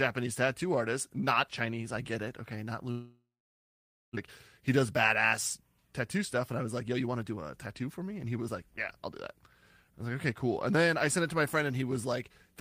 Japanese tattoo artist, not Chinese. I get it, okay, not Lunar like, he does badass tattoo stuff, and I was like, yo, you want to do a tattoo for me? And he was like, yeah, I'll do that. I was like, okay, cool. And then I sent it to my friend, and he was like,